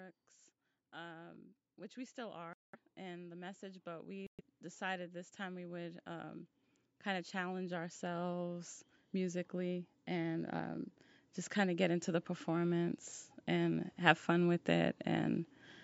lyrics, um, which we still are, and the message. But we decided this time we would um, kind of challenge ourselves musically and um, just kind of get into the performance and have fun with it and